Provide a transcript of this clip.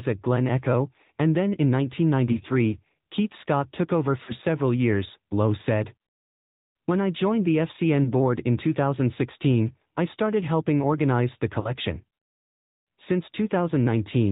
at Glen Echo, and then in 1993, Keith Scott took over for several years, Lowe said. When I joined the FCN board in 2016, I started helping organize the collection. Since 2019,